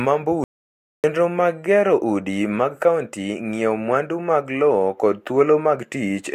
ma mbulu, chenro mag gero udi mag kaonti, ng’iewo mwandu mag lo kod thuolo mag tich